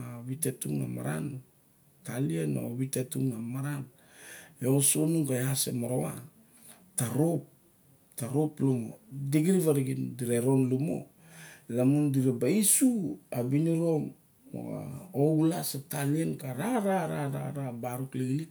ma vite tung lox maran. A tatien ma vite tung na maran. Eosonung kalas se morawa, ta rop ta rop iep. De kirip a mixen di ra ronlamo lamun ali raba isu a viniro moxa oxulas a talien ka re ra ra barak lilik